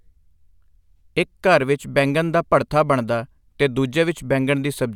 ਇੱਕ ਘਰ ਵਿੱਚ ਬੈਂਗਣ ਦਾ ਭੜਥਾ ਬਣਦਾ ਤੇ ਦੂਜੇ ਵਿੱਚ ਬੈਂਗਣ ਦੀ ਸਬਜ਼ੀ।